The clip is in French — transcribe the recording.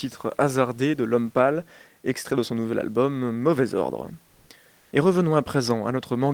titre Hasardé de L'Homme Pâle, extrait de son nouvel album Mauvais Ordre. Et revenons à présent à notre manga